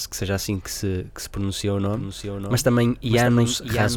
que seja assim que se, que se pronuncia o nome, mas também Janus